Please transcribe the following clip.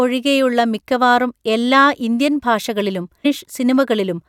ഒഴികെയുള്ള മിക്കവാറും എല്ലാ ഇന്ത്യൻ ഭാഷകളിലും സ്പാനിഷ് സിനിമകളിലും